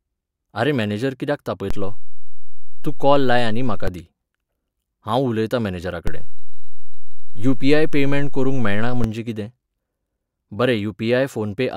आरे, मॅनेजर कित्याक तापयतलो? तूं कॉल लाय आनी म्हाका दी. हांव उलयता मॅनेजराकडेन. युपीआयन पेयमँट करूंक मेळना म्हणजे कितें? बरें युपीआय फोन पे